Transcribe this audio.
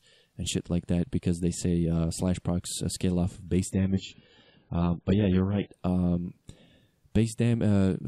and shit like that because they say uh, slash procs uh, scale off base damage. Um, but yeah, you're right. Um, base dam uh,